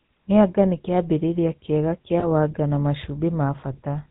Mĩanga nĩ kĩambĩrĩria kĩega kĩa wanga na macumbĩ ma bata